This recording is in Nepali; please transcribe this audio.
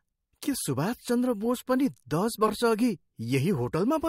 के सुभाष चन्द्र बोस पनि दस वर्षअघि यही होटलमा